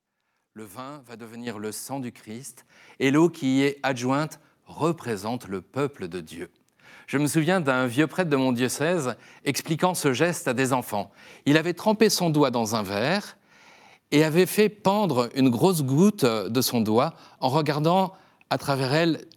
Le vin va devenir le sang du Christ et l'eau qui y est adjointe représente le peuple de Dieu. Je me souviens d'un vieux prêtre de mon diocèse expliquant ce geste à des enfants. Il avait trempé son doigt dans un verre et avait fait pendre une grosse goutte de son doigt en regardant à travers elle